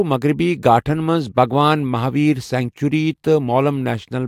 مَغرِبی گھاٹھن منز بَھگوان مَہاویر سینٛکچُری تہٕ مولَم نیشنل